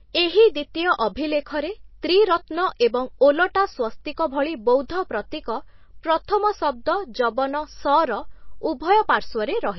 ଏହି ଦ୍ୱିତୀୟ ଅଭିଲେଖରେ, ତ୍ରିରତ୍ନ ଏବଂ ଓଲଟା ସ୍ୱସ୍ତିକ ଭଳି ବୌଦ୍ଧ ପ୍ରତୀକ ପ୍ରଥମ ଶବ୍ଦ 'ଯବନ(ସ)' ର ଉଭୟ ପାର୍ଶ୍ୱରେ